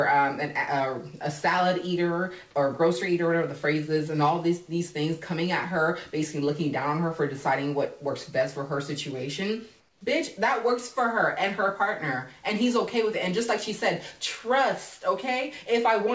um, an, uh, a salad eater or grocery eater, whatever the phrase is, and all these, these things coming at her, basically looking down on her for deciding what works best for her situation Bitch, that works for her and her partner, and he's okay with it. And just like she said, trust, okay? If I wanted